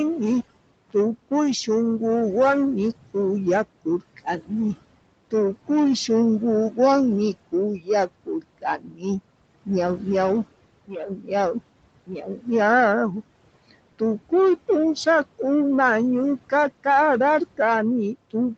tukuy shunkuwami kuyakurkani, tukuy shunkuwanmi kuyakurkani miaw, miaw, miaw, miaw, miaw miaw. Tukuy punllakuna ñuka kararkani,